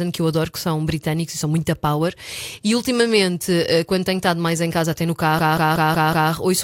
que eu adoro, que são britânicos e são muita power. E ultimamente, eh, quando tenho estado mais em casa, até no carro, ouço